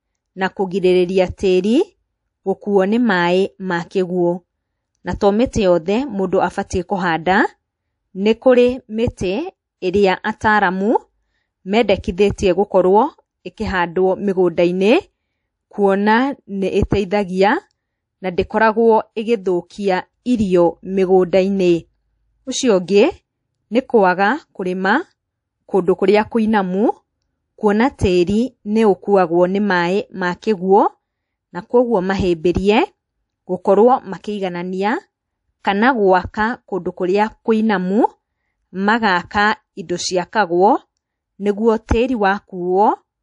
na kũgirĩrĩria tĩri gũkuuo nĩ maaĩ ma kĩguo, na to mĩtĩ yothe mũndũ abatiĩ kũhanda, nĩ kũrĩ mĩtĩ ĩrĩa ataaramũ mendekithĩtie gũkorwo ĩkĩhandwo mĩgũnda-inĩ, kuona nĩ ĩteithagia na ndĩkoragwo ĩgĩthũkia irio mĩgũnda-inĩ. Ũcio ũngĩ, nĩ kũaga kũrĩma kũndũ kũrĩa kũinamu, kuona tĩri nĩ ũkuagwo nĩ maaĩ ma kĩguo, na kũguo mahĩmbĩrie gũkorwo makĩiganania, kana gũaka kũndũ kũrĩa kũinamu, magaka indo ciakagwo nĩ guo tĩri wa kuuo